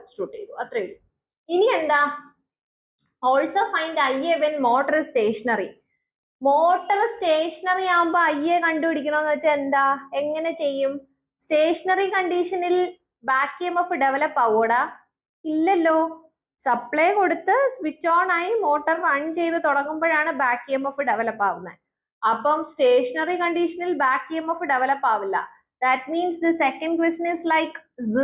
substitute ചെയ്തു അത്രയേ ഉള്ളൂ ഇനി എന്താ also find I A when motor stationary motor stationary ആകുമ്പോൾ ഐ എ കണ്ടുപിടിക്കണമെന്ന് വെച്ചാൽ എന്താ എങ്ങനെ ചെയ്യും സ്റ്റേഷനറി കണ്ടീഷനിൽ ബാക്ക് എം എഫ് ഡെവലപ്പ് ആവോടാ ഇല്ലല്ലോ സപ്ലൈ കൊടുത്ത് സ്വിച്ച് ഓൺ ആയി മോട്ടർ റൺ ചെയ്ത് തുടങ്ങുമ്പോഴാണ് ബാക്ക് എം എഫ് ഡെവലപ്പ് ആവുന്നത് അപ്പം സ്റ്റേഷനറി കണ്ടീഷനിൽ ബാക്ക് എം എഫ് ഡെവലപ്പ് ആവില്ല that means the second question is like